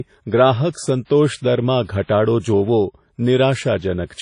ગ્રાહક સંતોષ દરમાં ઘટાડો જોવો નિરાશાજનક